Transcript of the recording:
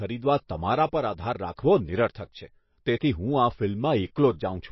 ખરીદવા માટે તમારા પર આધાર રાખવો નિરર્થક છે, તેથી હું આ ફિલ્મમાં એકલો જ જાઉં